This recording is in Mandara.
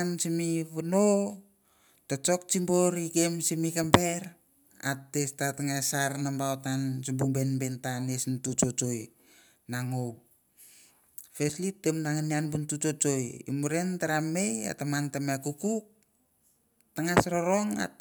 simi vono, ta tsouk tsibour ikeim simi keber atete stat nge sar nabaot sibu bienbien ta, neis nutu tsutsui na ngou. Firstly, tee muna ngini ian bu nutu tsutsui. I murien tara nemei, eh taman teme kukuk, tangas rorong atete